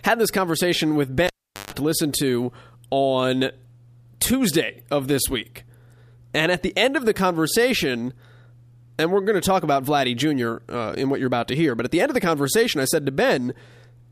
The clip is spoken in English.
had this conversation with Ben to listen to on Tuesday of this week. And at the end of the conversation, and we're going to talk about Vladdy Jr. Uh, in what you're about to hear, but at the end of the conversation, I said to Ben,